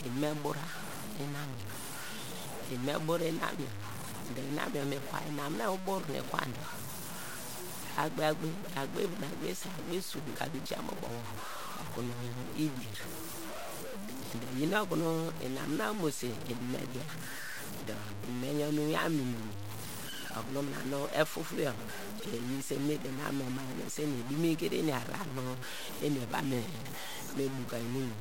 eni me bura inam yor, eni me bur inam yor, dor inam yor mi kwa dor inam na ubur nu ikwam dor akpey akpey, akpey wa, nu akpey isay, akpey isuwon ka mi ja mu ubo wo oku nu idie dor inam na omomose eni me dia dor eni me yon mu ivom anun nini okunu mina nu efufu yor eyi semine te nu abo okunu me magine eni edumin kiete eni ahrar nu eni ava me buka inum yor